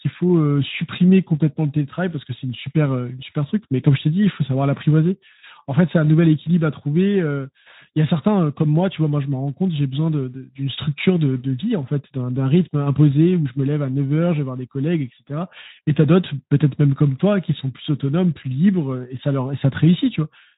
qu'il faut euh, supprimer complètement le télétravail parce que c'est une super, euh, une super truc. Mais comme je t'ai dit, il faut savoir l'apprivoiser. En fait, c'est un nouvel équilibre à trouver. Euh, il y a certains euh, comme moi, tu vois, moi je me rends compte, j'ai besoin de, de, d'une structure de, de, vie, en fait, d'un, d'un rythme imposé où je me lève à 9 heures, je vais voir des collègues, etc. Et t'as d'autres, peut-être même comme toi, qui sont plus autonomes, plus libres, euh, et ça leur et ça te réussit, tu vois.